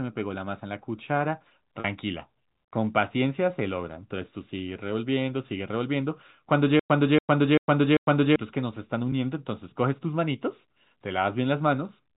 me pegó la masa en la cuchara. Tranquila, con paciencia se logra. Entonces tú sigues revolviendo, sigues revolviendo. Cuando llegas grumitos que no se están uniendo, entonces coges tus manitos, te lavas bien las manos,